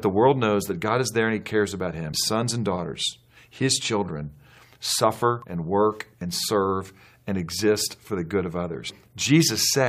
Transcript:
the world knows that God is there and He cares about him His sons and daughters, His children, suffer and work and serve and exist for the good of others. Jesus